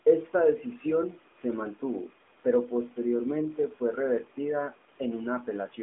Esta decisión se mantuvo, pero posteriormente fue revertida en una apelación.